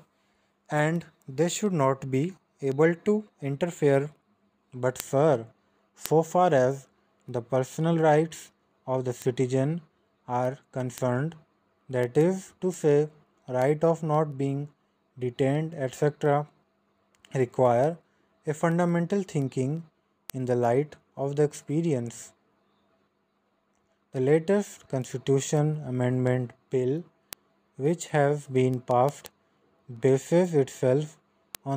and they should not be able to interfere. But sir, so far as the personal rights of the citizen are concerned, that is to say, right of not being detained, etc., require a fundamental thinking in the light of the experience. The latest Constitution Amendment Bill, which has been passed, bases itself on